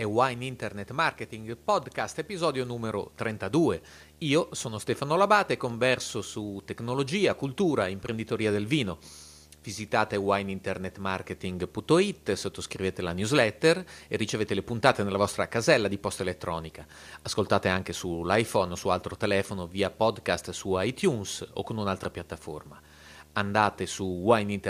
Wine Internet Marketing, podcast episodio numero 32. Io sono Stefano Labate converso su tecnologia, cultura e imprenditoria del vino. Visitate wineinternetmarketing.it, sottoscrivete la newsletter e ricevete le puntate nella vostra casella di posta elettronica. Ascoltate anche sull'iPhone o su altro telefono via podcast su iTunes o con un'altra piattaforma andate su